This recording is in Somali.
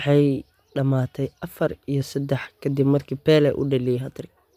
waxay dhamaatay afar iyo sadex, kadib markii Pele uu dhaliyay hat-trick.